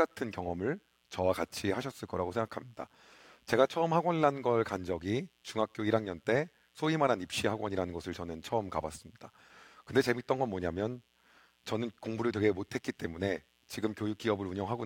똑같은 경험을 저와 같이 하셨을 거라고 생각합니다. 제가 처음 학원 난걸 간 적이 중학교 1학년 때 소위 말한 입시 학원이라는 곳을 저는 처음 가봤습니다. 근데 재밌던 건 뭐냐면 저는 공부를 되게 못했기 때문에 지금 교육 기업을 운영하고